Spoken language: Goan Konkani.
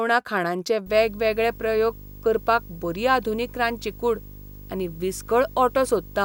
खाणांचे वेगवेगळे प्रयोग करपाक बरी आधुनीक रांदची कूड आनी विसकळ ओटो सोदतां